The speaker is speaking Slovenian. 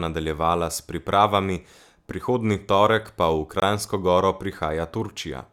nadaljevala s pripravami, prihodnji torek pa v Kranjsko Goro prihaja Turčija.